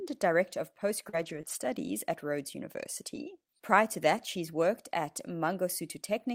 director of postgraduate studies at Rhodes University. Prior to that, she's worked at Mangosuthu